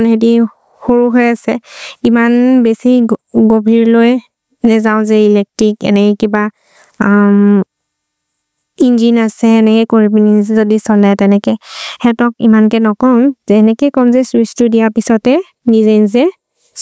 हेति होरु होइ असे इमन् बेसि गोबिर् लोए ने जओ जे एलेच्त्रिच् एनय् केब इन्जि नसे एनय् के कुरुपिन्। निजेन् जोदि सोले तनेके हेतो इमन् केनो कोम् जेनेके कोम् जे सुइस्तु दि एपिसोदे निजेन् जे